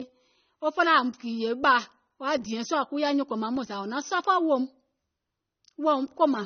wo felaaȧ yȧùm gììyè ɓaȧ, wò yȧùm dìɛ̀ŋ sùȧ kuwiȧ nyuùŋ kòmaŋ mɔɔ̀ŋ, tiŋ zȧ wò naŋ suffer weèum, wo